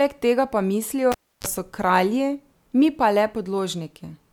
tega pa mislijo, so kralji, mi pa le podložniki.